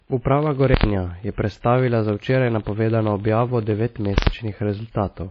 Uprava Gorenja je prestavila za včeraj napovedano objavo devetmesečnih rezultatov.